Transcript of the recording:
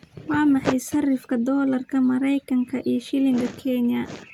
Waa maxay sarifka doolarka Maraykanka iyo shilinka Kenya?